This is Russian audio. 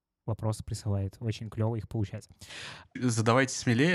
вопросы присылает. Очень клево их получать. Задавайте смелее,